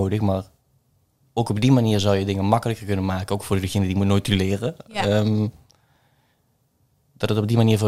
nodig, maar... Ook op die manier zou je dingen makkelijker kunnen maken. Ook voor degene die moet notuleren. Ja. dat het op die manier